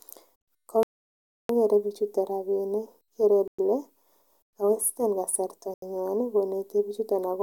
ko kere bichuton rapinik, kere kole ko westen kasarta nywan koneti bichuton ako